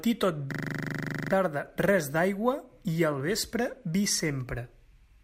matí, tot tarda, res d'aigua, i al vespre, vi sempre.